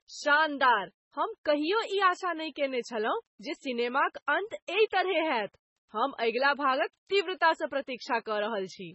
शानदार! हम कहियो ई आशा नहि केने छलहुँ जे सिनेमाक अन्त एहि तरहेँ होयत। हम अगिला भागक तीव्रता सँ प्रतीक्षा कऽ रहल छी।